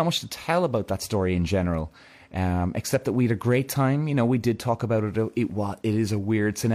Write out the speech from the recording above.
not much to tell about that story in general, um, except that we had a great time. You know, we did talk about it. It was it is a weird